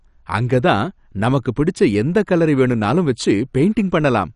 அங்கதான் நமக்குப் பிடிச்ச எந்தக் கலரை வேணும்னாலும் வெச்சு பெயிண்டிங் பண்ணலாம்.